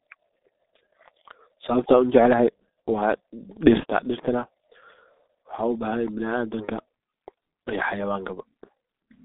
Sawabta an u jecelahay waa dirta dirtana waxaa u bahan yahay bila adanka ito xayawankawa.